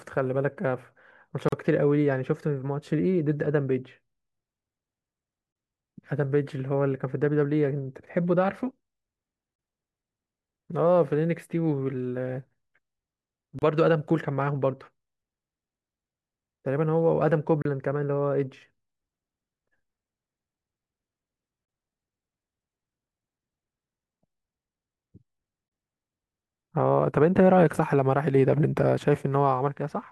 خلي بالك ف- ماتشات كتير قوي ليه، يعني شفت في ماتش ليه ضد ادم بيج ادم بيج اللي هو اللي كان في الدبليو دبليو انت بتحبه ده عارفه اه في الانكس تي وبرده ادم كول كان معاهم برضه تقريبا هو وادم كوبلاند كمان اللي هو ايدج اه طب انت ايه رايك صح لما راح ليه ده انت شايف ان هو عمل كده صح